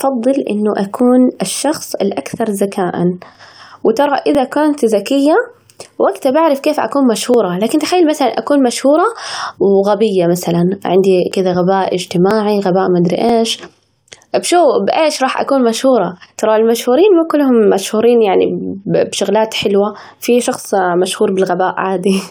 إنه أكون الشخص الأكثر ذكاءًا، و ترى إذا كنت ذكية وقتها بعرف كيف أكون مشهورة، لكن تخيل مثلاً أكون مشهورة وغبية، مثلاً عندي كذا غباء اجتماعي، غباء مدري إيش، بشو؟ بإيش رح أكون مشهورة؟ ترى المشهورين مو كلهم مشهورين بشغلات حلوة، في شخص مشهور بالغباء عادي